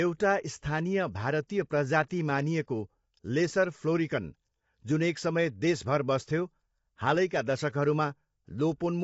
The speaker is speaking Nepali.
एउटा स्थानीय भारतीय प्रजाति मानिएको लेसर फ्लोरिकन, जुन एक समय देशभर बस्थ्यो, हालैका दशकहरूमा लोपोन्मुख